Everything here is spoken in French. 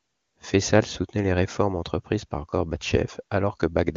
Fayçal soutenait les réformes entreprises par Gorbatchev, alors que Bagdash